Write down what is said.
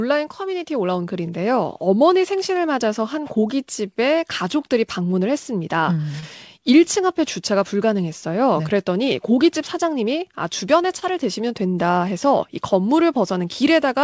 온라인 커뮤니티에 올라온 글인데요. 어머니 생신을 맞아서 한 고깃집에 가족들이 방문을 했습니다. 음. 1층 앞에 주차가 불가능했어요. 네. 그랬더니 고깃집 사장님이 아 주변에 차를 대시면 된다 해서 이 건물을 벗어난 길에다가